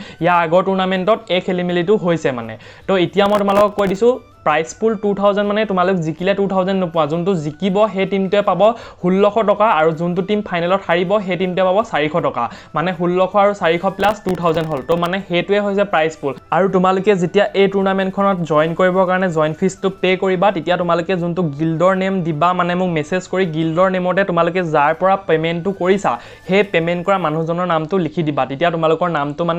ইয়াৰ আগৰ টুৰ্ণামেণ্টত এই খেলিমেলিটো হৈছে মানে তো এতিয়া মই তোমালোকক কৈ দিছোঁ প্ৰাইজ পুল টু থাউজেণ্ড মানে তোমালোক জিকিলে টু থাউজেণ্ড নোপোৱা যোনটো জিকিব সেই টীমটোৱে পাব ষোল্লশ টকা আৰু যোনটো টীম ফাইনেলত হাৰিব সেই টীমটোৱে পাব চাৰিশ টকা মানে ষোল্লশ আৰু চাৰিশ প্লাছ টু থাউজেণ্ড হ'ল ত' মানে সেইটোৱে হৈছে প্ৰাইজ পুল আৰু তোমালোকে যেতিয়া এই টুৰ্ণামেণ্টখনত জইন কৰিবৰ কাৰণে জইন ফিজটো পে' কৰিবা তেতিয়া তোমালোকে যোনটো গিল্ডৰ নেম দিবা মানে মোক মেছেজ কৰি গিল্ডৰ নেমতে তোমালোকে যাৰ পৰা পে'মেণ্টটো কৰিছা সেই পে'মেণ্ট কৰা মানুহজনৰ নামটো লিখি দিবা তেতিয়া তোমালোকৰ নামটো মানে